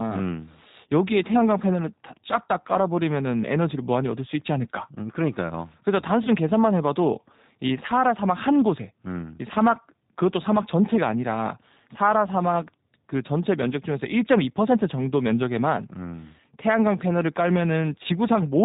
음. 여기에 태양광 패널을 쫙 다 깔아버리면은 에너지를 무한히 얻을 수 있지 않을까. 음, 그러니까요. 그래서 단순 계산만 해봐도 이 사하라 사막 한 곳에 음. 이 사막 그것도 사막 전체가 아니라 사하라 사막 그 전체 면적 중에서 1.2% 정도 면적에만 음. 태양광 패널을 깔면은 지구상